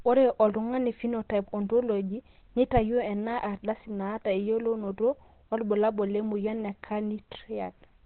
ore oltungani Phenotype Ontology nitayio ena ardasi naata eyiolounoto olbulabul emoyian e Carney triad.